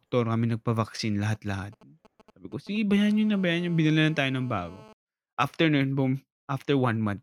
kami nagpa-vaccine, lahat-lahat." Sabi ko, "Sige, bayan niyo na, bayaan niyo, binili na lang tayo ng bago." After noon, boom. after 1 month,